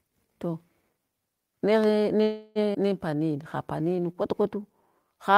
to ne ne ampayine, ha ampaniyinu kwata kwatu, ha